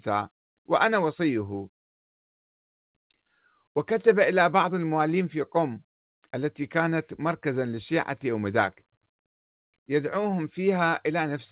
أنثى وأنا وصيه وكتب إلى بعض الموالين في قم التي كانت مركزا للشيعة يوم ذاك يدعوهم فيها إلى